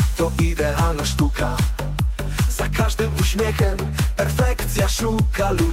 to idealna sztuka Za każdym uśmiechem perfekcja szuka Ludzie